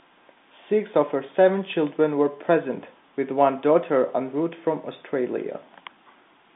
Six of her seven children were present, with one daughter en route from Australia.